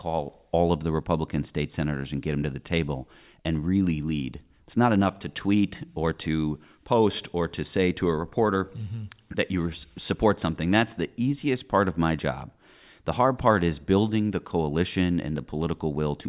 call all of the Republican state senators and get them to the table and really lead. It's not enough to tweet or to post or to say to a reporter mm-hmm. that you support something. That's the easiest part of my job. The hard part is building the coalition and the political will to